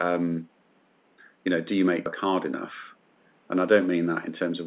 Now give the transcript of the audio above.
um, you know do you make work hard enough, and I don't mean that in terms of